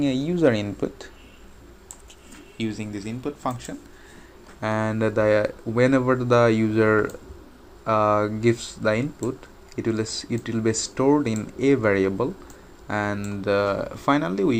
a user input using this input function and the whenever the user uh, gives the input it will it will be stored in a variable and uh, finally we